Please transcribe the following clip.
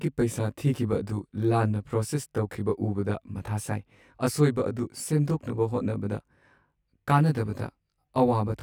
ꯄꯩꯁꯥ ꯊꯤꯈꯤꯕ ꯑꯗꯨ ꯂꯥꯟꯅ ꯄ꯭ꯔꯣꯁꯦꯁ ꯇꯧꯈꯤꯕ ꯎꯕꯗ ꯃꯊꯥ ꯁꯥꯏ, ꯑꯁꯣꯏꯕ ꯑꯗꯨ ꯁꯦꯝꯗꯣꯛꯅꯕ ꯍꯣꯠꯅꯕꯗ ꯀꯥꯟꯅꯗꯕꯗ ꯑꯋꯥꯕ